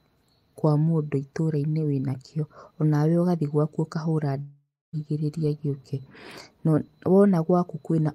kwa mũndũ itũrainĩ wĩnakĩo onawe ũgathiĩ gwaku ũkahũra kũrigĩrĩria gĩũke no wona gwaku kwĩna